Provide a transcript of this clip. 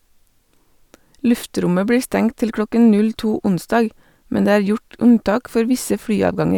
Luftrommet blir stengt til kl. 02 onsdag, men det er gjort unntak for visse flyavganger.